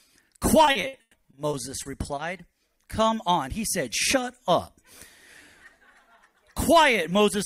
Quiet, Moses replied. Come on, he said, shut up. Quiet, Moses